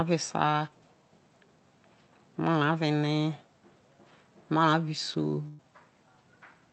avo esa amara avo ene amara avo iso